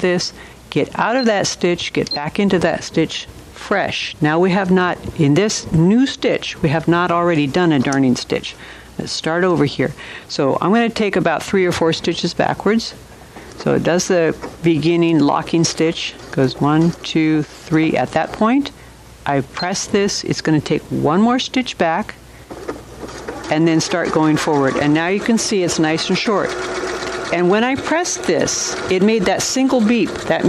this, get out of that stitch, get back into that stitch fresh. Now we have not, in this new stitch, we have not already done a darning stitch. Let's start over here. So I'm going to take about three or four stitches backwards. So it does the beginning locking stitch, goes one, two, three. At that point, I press this, it's going to take one more stitch back, and then start going forward. And now you can see it's nice and short. And when I pressed this, it made that single beep. That